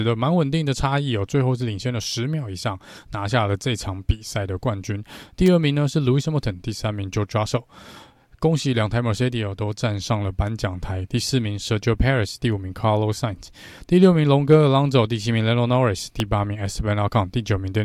的蛮稳定的差异哦，最后是领先了十秒以上，拿下了这场比赛的冠军。第二名呢是 l o u i s Hamilton，第三名 j o h o 恭喜两台 Mercedes 都站上了颁奖台。第四名 Sergio p a r i s 第五名 Carlos Sainz，第六名龙哥 l o n z o 第七名 l e n o Norris，第八名 Esteban Ocon，第九名 Daniel